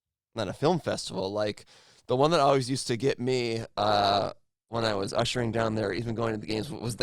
a film festival. Like the one that always used to get me uh, when I was ushering down there, even going to the games, was the